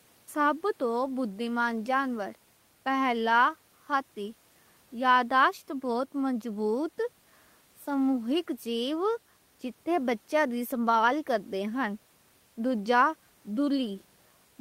ساݨ توں بُدّھی مان جانور پہلا، ہاتھی یادداشت بہت مضبوط سو مُکھ جیّو جتھے بچّے دی سنبھال کردے ہن۔ دُجا، ڈالفِن